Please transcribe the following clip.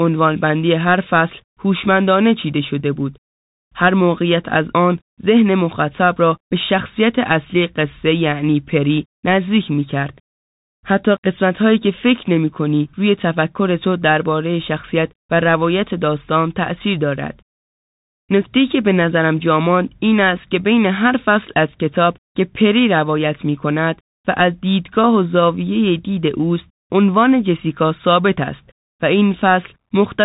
عنوان بندی هر فصل هوشمندانه چیده شده بود. هر موقعیت از آن ذهن مخاطب را به شخصیت اصلی قصه یعنی پری نزدیک می کرد. حتی قسمت هایی که فکر نمی کنی روی تفکر تو درباره شخصیت و روایت داستان تأثیر دارد. نکته که به نظرم جامان این است که بین هر فصل از کتاب که پری روایت می کند و از دیدگاه و زاویه دید اوست عنوان جسیکا ثابت است و این فصل مختص